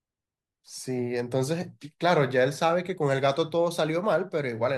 Sí, entonces, y claro, ya él sabe que con el gato todo salió mal, pero igual en